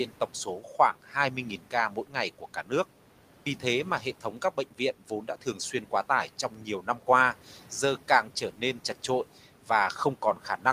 trên tổng số khoảng 20.000 ca mỗi ngày của cả nước. Vì thế mà hệ thống các bệnh viện vốn đã thường xuyên quá tải trong nhiều năm qua, giờ càng trở nên chật trội và không còn khả năng